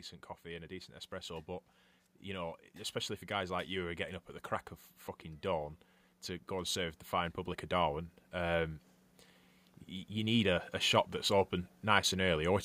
decent coffee and a decent espresso. But you know, especially for guys like you who are getting up at the crack of fucking dawn to go and serve the fine public of Darwen, um, you need a, a, shop that's open nice and early or